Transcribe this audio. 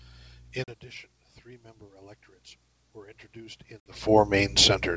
In addition, three-member electorates were introduced in four main centres.